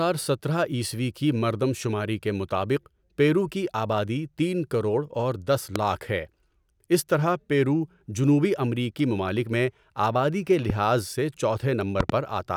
سترہ عیسوی کی مردم شماری کے مطابق پیرو کی آبادی تین کروڑ اور دس لاکھ ہے۔ اس طرح پیرو جنوبی امریکی ممالک میں آبادی کے لحاظ سے چوتھے نمبر پر آتا